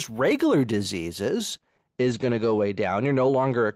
regular diseases is going to go way down. You're no longer